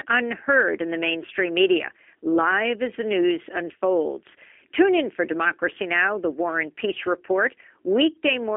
unheard in the mainstream media, live as the news unfolds. Tune in for Democracy Now!, The War and Peace Report, weekday